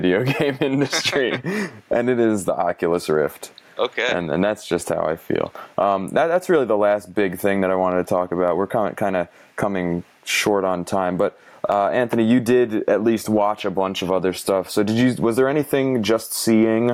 video game industry, and it is the Oculus Rift. Okay. And and that's just how I feel. Um, that that's really the last big thing that I wanted to talk about. We're kind of, kind of coming short on time, but uh, Anthony, you did at least watch a bunch of other stuff. So did you? Was there anything just seeing